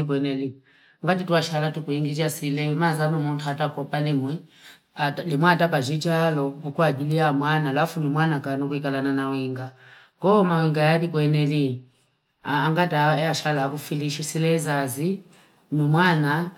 ni kwenene ngati tuashara tu kuenezea sinema mazanu hata tumpalimi muata kazi chaalo kukwajili ya mwana alafu ni mwana kanulikanana na winga koo maanga ali kwenelii aangata shala kufinishi sile zazii numwana